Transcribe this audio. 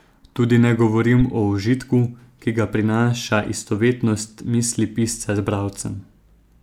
Tudi ne govorim o užitku, ki ga prinaša istovetnost misli pisca z bralcem.